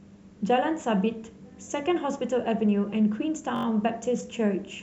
Jalan Sabit Second Hospital Avenue and Queenstown Baptist Church